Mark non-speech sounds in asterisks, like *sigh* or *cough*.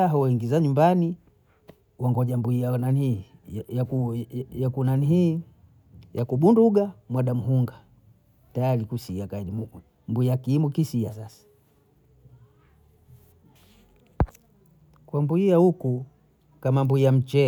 hoi ingiza nyumbani, wangoja mbwia wa nani *hesitation* ya kunanihii ya kubunduga mwadamu hunga, tayari kusia kazi mukwe, mbuyakimu kisia sasa. Kumbwiya huku kama mbuya mcheye,